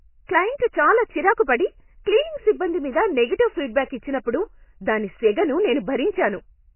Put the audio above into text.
Client చాలా చిరాకు పడి, క్లీనింగ్ సిబ్బంది మీద నెగటివ్ ఫీడ్బ్యాక్ ఇచ్చినప్పుడు దాని సెగను నేను భరించాను.